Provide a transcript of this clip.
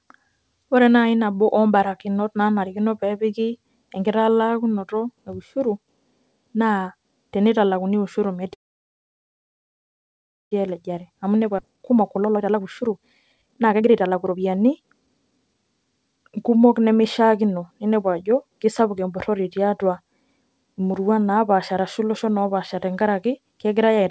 Ore nai nabo obarakinot nanarikino pepiki enkitalaakunoto e ushuru, naa tenitalakuni ushuru metii elejare. Amu nepu kumok kulo loitalaku ushuru, nakegira aitalaku ropiyiani, kumok nemishaakino. Ninepu ajo, kisapuk empurrore tiatua imuaruan napaasha arashu, iloshon opaasha tenkaraki, kegirai